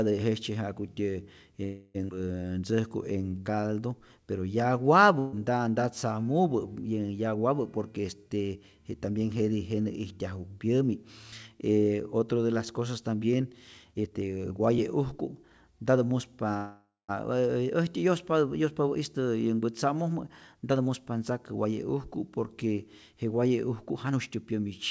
jejtzye ja'kutyä yänhpä ntzäjku en caldo, pero yawapä nta nta tzamupä, yänh yawapä por que este tambien jetij jenä ityaju pyämi', e otra de las cosas tambien este waye ujku, nta muspa e äjtyä' yospapä yospapä'istä yänhpä tza'mojmä ntatä muspa ntzakä waye ujku, por que je waye'ujku' janu'sytyä pyämi